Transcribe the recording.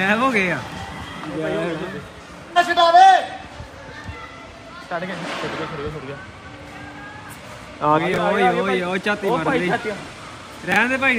ਗਾਇਬ ਹੋ ਗਏ ਆ ਛਡਾਵੇ ਛੱਡ ਗਏ ਛੱਡ ਗਿਆ ਛੱਡ ਗਏ ਛੱਡ ਗਏ ਆ ਗਈ ਓਏ ਓਏ ਓ ਚਾਤੀ ਮਾਰ ਲਈ ਰਹਿਣ ਦੇ ਭਾਈ